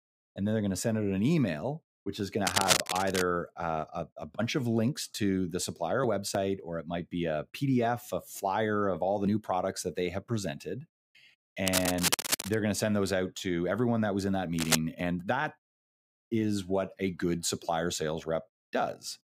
and then they're going to send out an email which is going to have either uh, a, a, bunch of links to the supplier website, or it might be a PDF, a flyer of all the new products that they have presented. And they're going to send those out to everyone that was in that meeting. And that is what a good supplier sales rep does,